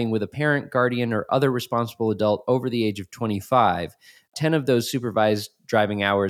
with a parent, guardian, or other responsible adult over the age of 25. 10 of those supervised driving hours